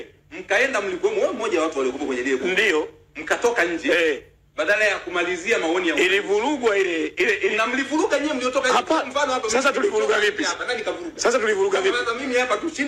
Mkaenda mlikuwa mmoja watu waliokuwa kwenye ile. Ndio. Mkatoka nje. Eh badala ya kumalizia maoni ya ilivurugwa ile ile ile, na mlivuruga nyinyi mliotoka hapa. Mfano hapa sasa tulivuruga vipi hapa? Nani kavuruga? Sasa tulivuruga vipi? Sasa mimi hapa tushindwe